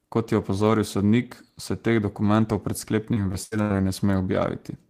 Kot je opozoril sodnik, se teh dokumentov pred sklepnimi besedami ne sme objaviti.